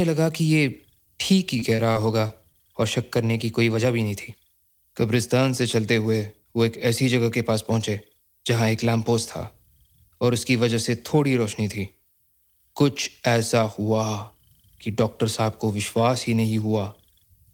लगा कि ये ठीक ही कह रहा होगा और शक करने की कोई वजह भी नहीं थी कब्रिस्तान से चलते हुए वो एक ऐसी जगह के पास पहुंचे जहाँ एक लैम्पोस्ट था और उसकी वजह से थोड़ी रोशनी थी कुछ ऐसा हुआ कि डॉक्टर साहब को विश्वास ही नहीं हुआ